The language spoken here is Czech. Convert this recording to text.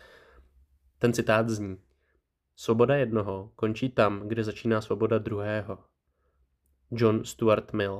Ten citát zní. Svoboda jednoho končí tam, kde začíná svoboda druhého. John Stuart Mill.